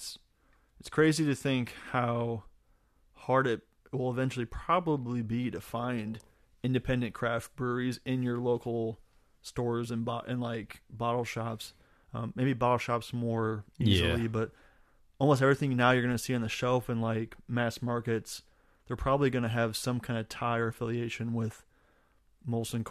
it's it's crazy to think how hard it will eventually probably be to find independent craft breweries in your local stores and bo- and like bottle shops. Um, maybe bottle shops more easily, yeah. but almost everything now you're going to see on the shelf in like mass markets, they're probably going to have some kind of tie or affiliation with Molson